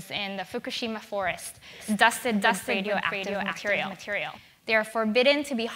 in the Fukushima forest, dusted with radioactive material. They are forbidden to be